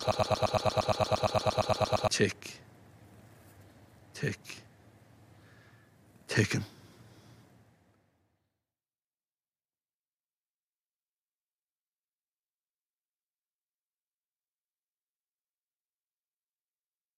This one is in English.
tick, tick, ticking.